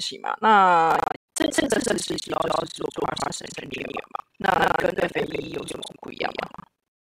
习嘛。那这次的实习主要是做 process engineer 嘛？那跟 FAE 有什么不一样吗？